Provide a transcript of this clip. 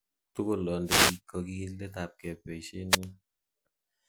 tugul onde kokiletabge boishenyun.